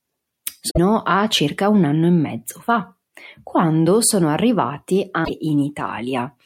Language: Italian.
fino a circa un anno e mezzo fa, quando sono arrivati in Italia.